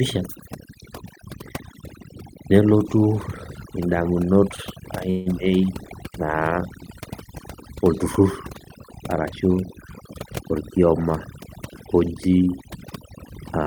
nelotu indamunot ainei naa olturur arshu okioma oji